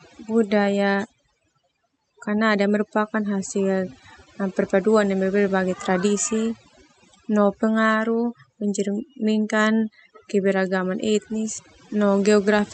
Budaya Kanada merupakan hasil perpaduan neme berbagai tradisi no pengaruh, mencerminkan keberagaman etnis no geografi